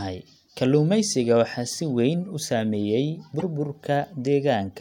kalluumeysiga waxaa si weyn u saameeyay burburka deegaanka.